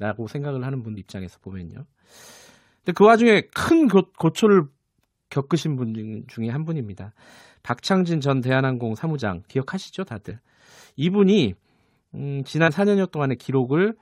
생각을 하는 분들 입장에서 보면요. 근데 그 와중에 큰 고, 고초를 겪으신 분 중에 한 분입니다. 박창진 전 대한항공 사무장 기억하시죠 다들? 이분이 음, 지난 4년여 동안의 기록을